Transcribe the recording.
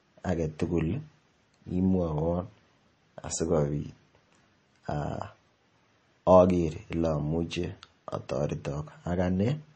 ake tugul imwowon asikopit ager oleamuche atoretok ak ane